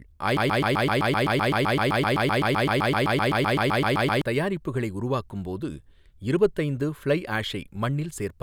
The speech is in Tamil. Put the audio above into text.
தயாரிப்புகளை உருவாக்கும் போது இருபத்து ஐந்து ஃப்ளை ஆஷை மண்ணில்